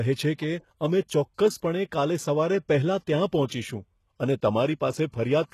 કહે છે કે, અમે ચોક્કસપણે કાલે સવારે પહેલાં ત્યાં પહોંચીશું અને તમારી પાસે ફરિયાદ